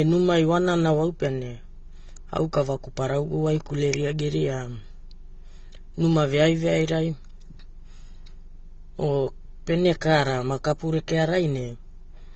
numai wanana waupene aukavaku para ugu waikuleria geria numa veaiveairai o pene kaara makapu rekearai ne